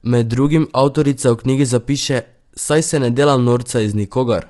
Med drugim avtorica v knjigi zapiše: "Saj se ne delam norca iz nikogar.